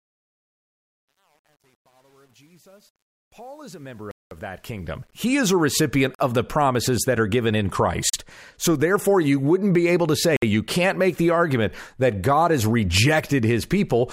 him faith. And now, as a follower of Jesus, Paul is a member of that kingdom. He is a recipient of the promises that are given in Christ. So, therefore, you wouldn't be able to say, you can't make the argument that God has rejected his people,